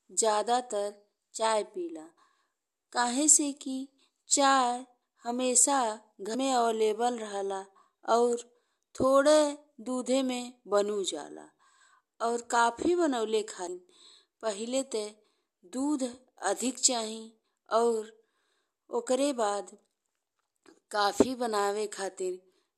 जादातर चाय पिला। काहे से कि चाय हमेशा घर में अवेलेबल रहला और थोड़े दूध में बनु जाला और काफी बनाएल खातिर पहिले ते दूध अधिक चाही और ओकरा बाद काफी बनावे खातिर